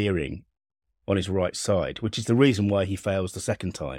hearing on his right side, which is the reason why he fails the second time